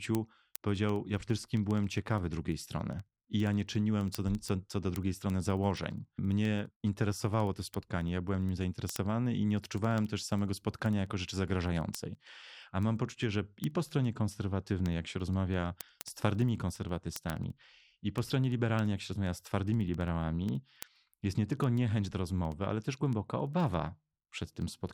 odwrócił, powiedział, ja przede wszystkim byłem ciekawy drugiej strony i ja nie czyniłem co do, co, co do drugiej strony założeń. Mnie interesowało to spotkanie, ja byłem nim zainteresowany i nie odczuwałem też samego spotkania jako rzeczy zagrażającej. A mam poczucie, że i po stronie konserwatywnej, jak się rozmawia z twardymi konserwatystami, i po stronie liberalnej, jak się rozmawia z twardymi liberałami, jest nie tylko niechęć do rozmowy, ale też głęboka obawa przed tym